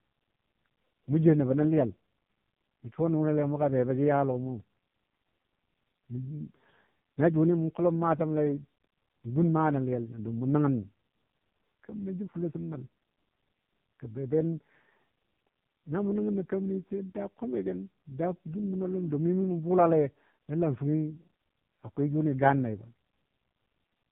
mu jou nəbo nə liyal mʊ suwa nʊnile mʊ ga be ba jə ya lɔmo. Na jʊni mu kʊlʊm maatəni lei n gun maa nə liyal nyo don mʊ nəngən. Kemənɔ jə fulotəm nəl gə be be namʊ nəngən kemani sai n daa kwamigən, daa duum munɔ ləm domin mʊ bʊlale na lamfəngi akwai jʊni ganle fa.